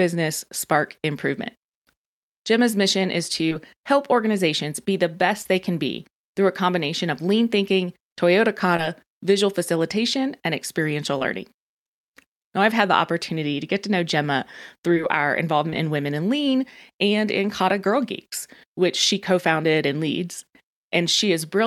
business, Spark Improvement. Gemma's mission is to help organizations be the best they can be through a combination of lean thinking, Toyota kata, visual facilitation, and experiential learning. Now, I've had the opportunity to get to know Gemma through our involvement in Women in Lean and in Kata Girl Geeks, which she co founded and leads. And she is